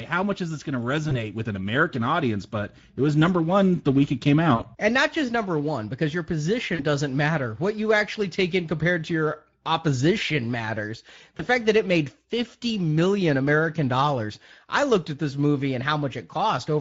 how much is this going to resonate with an American audience? But it was number one the week it came out. And not just number one, because your position doesn't matter. What you actually take in compared to your opposition matters. The fact that it made 50 million American dollars. I looked at this movie and how much it cost,